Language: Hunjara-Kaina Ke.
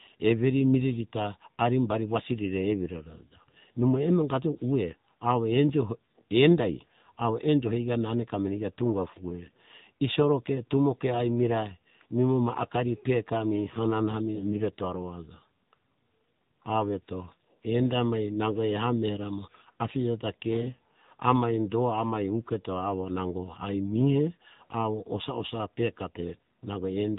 Everi mireri ta arimbari wasiri re evira ro aja, nimo emengato ueh awo endai awo enjo hoika nunga ufoe ke tumo ke ai mirai nimo ma akari peka mi hanenami miretoa ro aja avo eto endai nango eha mera amo afija ta ke amai do ami uketo nango ai miea awo osa - osa pekate nango endai